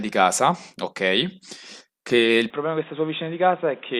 di casa Okay. Che il problema di questa sua vicina di casa è